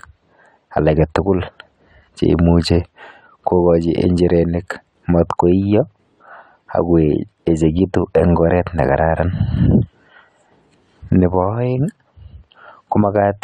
alaketugul cheimuchi kokochi injirenik mat koiyo akoechekitu eng oret nekararan. Nepo oeng ko makat